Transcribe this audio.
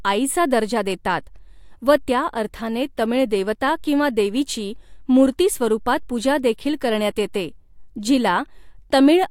आईचा दर्जा देतात व त्या अर्थाने तमिळ देवता किंवा देवीची मूर्तीस्वरूपात पूजा देखील करण्यात येते जीला